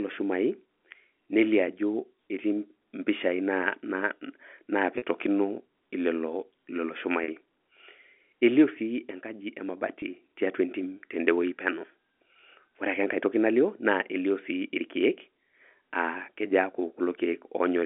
shumai nelio ajo etii mpishai napetokino lelo, lelo shumai. Elio sii enkaji emabati tiatua entim tendewuei peno. Ore ake enkae toki nalio naa elio sii ilkeek aa kejo eaku kulo keek oonyori